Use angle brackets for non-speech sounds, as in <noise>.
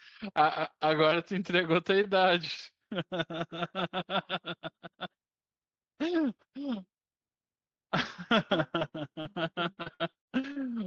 A- a- agora tu entregou tua idade. <laughs>